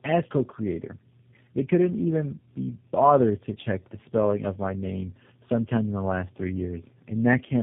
as co creator. They couldn't even be bothered to check the spelling of my name sometime in the last three years, and that can't